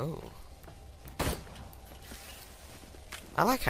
Oh. I like